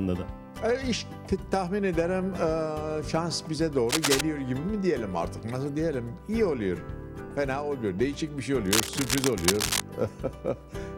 da? E, iş tahmin ederim e, şans bize doğru geliyor gibi mi diyelim artık. Nasıl diyelim? iyi oluyor. Fena oluyor. Değişik bir şey oluyor. Sürpriz oluyor.